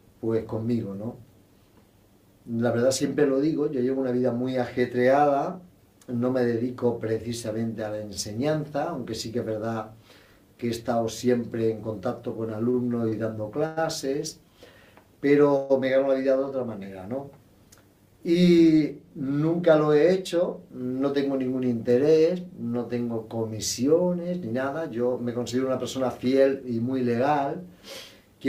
pues conmigo, ¿no? La verdad siempre lo digo, yo llevo una vida muy ajetreada, no me dedico precisamente a la enseñanza, aunque sí que es verdad que he estado siempre en contacto con alumnos y dando clases, pero me gano la vida de otra manera, ¿no? Y Nunca lo he hecho, no tengo ningún interés, no tengo comisiones ni nada. Yo me considero una persona fiel y muy legal.